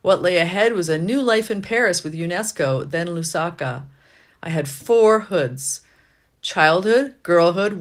What lay ahead was a new life in Paris with UNESCO, then Lusaka. I had four hoods childhood, girlhood,